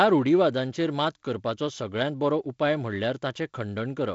रूढिवादांचेर मात करपाचो सगळ्यांत बरो उपाय म्हणल्यार ताचें खंडण करप.